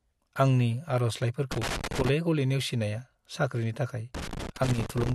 आंनि आर'जलाइफोरखौ गले-गले नेवसिनाया साख्रिनि थाखाय आंनि